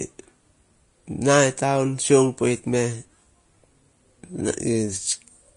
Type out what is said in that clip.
nai Taon, sioung poit meh